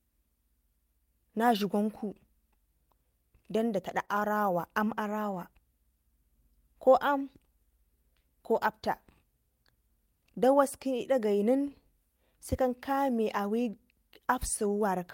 na dlugwanku danda tadi arawa aam arawa ko aam ko apta da waskɘ i'dak gyayin sai kan kame absawu wara ka